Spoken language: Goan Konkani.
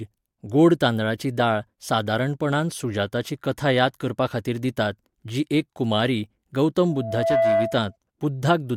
गोड तांदळाची दाळ सादारणपणान सुजाताची कथा याद करपाखातीर दितात, जी एक कुमारी, गौतम बुध्दाच्या जिवितांत, बुध्दाक